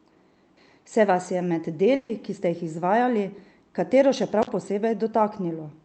Se vas je med deli, ki ste jih izvajali, katero še prav posebej dotaknilo?